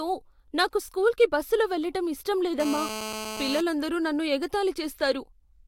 నాకు స్కూల్కి బస్సులో వెళ్ళటం ఇష్టం లేదమ్మా. పిల్లలందరూ నన్ను ఎగతాళి చేస్తారు.